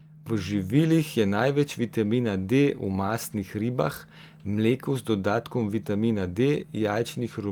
V živilih je največ vitamina D v mastnih ribah, mleku z dodatkom vitamina D, jajčnih